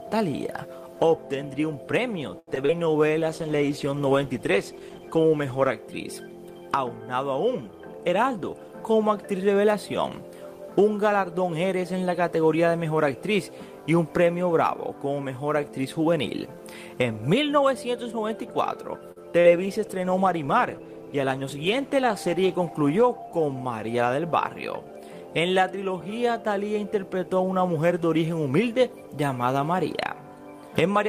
Thalía obtendría un premio TV y novelas en la edición 93 como mejor actriz. Aunado aún, Heraldo como actriz revelación, un galardón Eres en la categoría de mejor actriz y un premio Bravo como Mejor Actriz Juvenil. En 1994, Televisa estrenó Marimar y al año siguiente la serie concluyó con María la del Barrio. En la trilogía, Thalía interpretó a una mujer de origen humilde llamada María. En María